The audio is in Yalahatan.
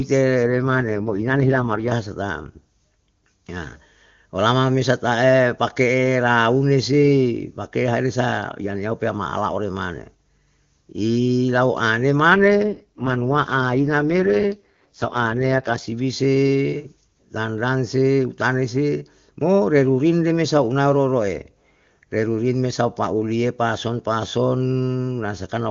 oite, re mane, mo inane hela maria he se tam. olama me sata'e, pake'e raune se pake hari sa yan yau me pa'alao ole mane, ilau ane mane manuwa'a ina mere sau aneya kasibi se, tandan se, utane se, mo rerurin le me sau unao roroe, rerurin me sau a'uliye pason pason na sak na